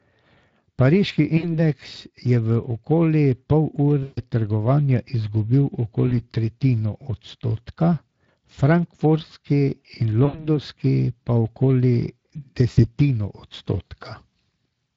Pariški indeks je v okoli pol ure trgovanja izgubil okoli tretjino odstotka, frankfurtski in londonski po okoli desetino odstotka.